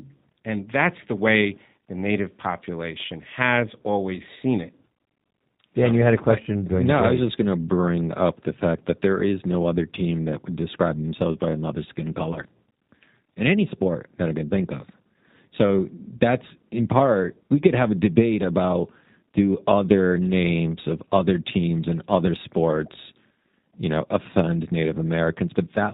And that's the way the native population has always seen it. Dan, so, you had a question I, No, I was just going to bring up the fact that there is no other team that would describe themselves by another skin color in any sport that I could think of. So that's in part, we could have a debate about do other names of other teams and other sports, you know, offend Native Americans. But that